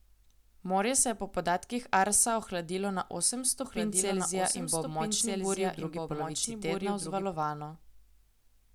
Morje se je po podatkih Arsa ohladilo na osem stopinj Celzija in bo ob močni burji v drugi polovici tedna vzvalovano.